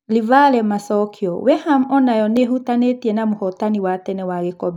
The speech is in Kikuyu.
(Livale Macokio) Weham onayo nĩĩhutanĩtie na mũhotani wa tene wa gĩkombe